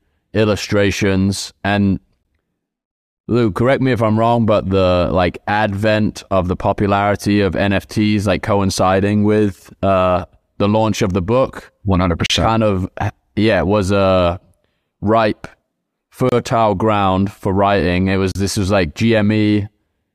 illustrations. And Luke, correct me if I'm wrong, but the like advent of the popularity of NFTs, like coinciding with uh, the launch of the book, 100 percent, kind of yeah, was a uh, ripe fertile ground for writing. It was this was like GME,